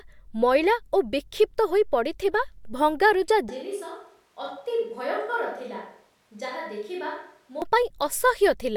ମଇଳା ଓ ବିକ୍ଷିପ୍ତ ହୋଇ ପଡ଼ିଥିବା ଭଙ୍ଗାରୁଜା ଜିନିଷ ଅତି ଭୟଙ୍କର ଥିଲା, ଯାହା ଦେଖିବା ମୋ ପାଇଁ ଅସହ୍ୟ ଥିଲା।